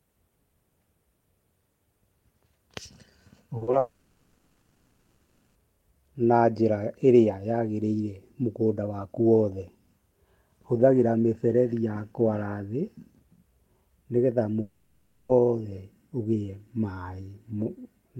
Ũhũraga na njĩra ĩrĩa yagĩrĩire mũgũnda waku wothe? Hũthagĩra mĩberethi ya kwara thĩ, nĩgetha wothe ũgĩe maĩ,